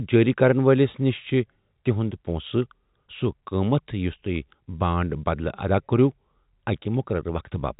جٲری کرن وٲلِس نِش چھِ تُہنٛد پونٛسہٕ، سوٗ قٕٲمٕتھ یٗس توہہِ بانڈٕ بدلہٕ ادا كو٘رٗو ، أکِہِ مُقررٕ وقتہٕ باپت